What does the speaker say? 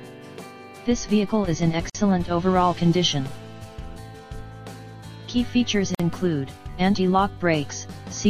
This vehicle is in excellent overall condition. Key features include, anti-lock brakes,